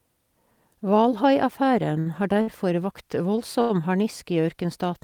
Hvalhaiaffæren har derfor vakt voldsom harnisk i ørkenstaten.